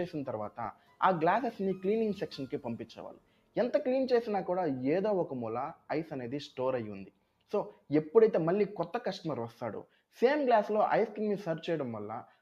చేసిన తర్వాత ఆ గ్లాసెస్ని క్లీనింగ్ సెక్షన్కి పంపించేవాళ్ళు ఎంత క్లీన్ చేసినా కూడా ఏదో ఒక మూల ఐస్ అనేది స్టోర్ అయ్యి ఉంది సో ఎప్పుడైతే మళ్ళీ కొత్త కస్టమర్ వస్తాడో సేమ్ గ్లాస్లో ఐస్ క్రీమ్ని సర్చ్ చేయడం వల్ల